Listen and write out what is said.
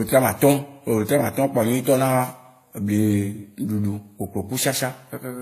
ɣleti ame atɔ. Ƒe ɣleti ame atɔ kpoa, mí tɔna ebli ɖuɖu, kpokplo ku shia shia, kaka